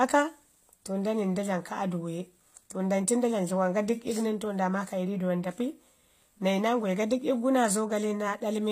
aka, to nda nai nda dlami kə aduwu ye. To ndan ci nda dlami dlugwan gadək'ik nən to nda maaka riduwa nda pi, naa ya na ngwai gadək'ik gu naa zogale naa ɗalme